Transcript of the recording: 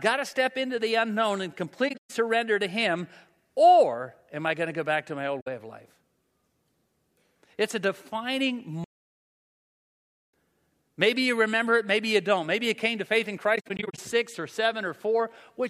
got to step into the unknown and completely surrender to Him, or am I going to go back to my old way of life? It's a defining moment Maybe you remember it, maybe you don't. Maybe you came to faith in Christ when you were six or seven or four, which